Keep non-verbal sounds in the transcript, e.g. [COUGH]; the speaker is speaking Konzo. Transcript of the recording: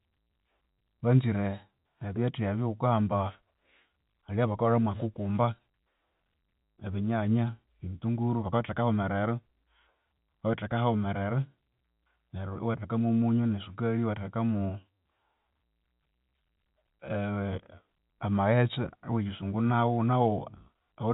Banzire ebithi ebyawukahamba, hali eyabakahulha mwa cucumba, ebinyanya, ebithunguru bakabitheka haghumerere. Babitheka haghumerere neryu iwatheka momunyu nesukali, iwathekamu [HESITATION] amaghetse awekyisungu nawu, nawu awithe